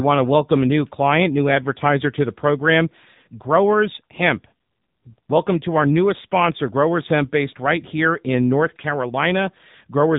want to welcome a new client, new advertiser to the program, Growers Hemp. Welcome to our newest sponsor, Growers Hemp, based right here in North Carolina. Growers